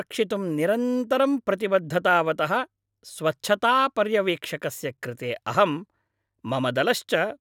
रक्षितुं निरन्तरं प्रतिबद्धतावतः स्वच्छतापर्यवेक्षकस्य कृते अहं, मम दलश्च